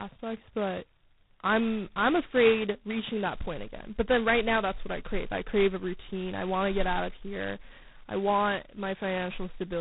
aspects, but I'm I'm afraid reaching that point again. But then right now that's what I crave. I crave a routine. I want to get out of here. I want my financial